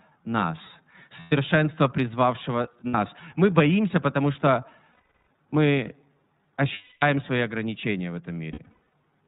нас совершенства, призвавшего нас. Мы боимся, потому что мы ощущаем свои ограничения в этом мире.